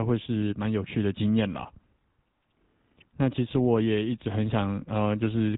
会是蛮有趣的经验啦。那其实我也一直很想，呃，就是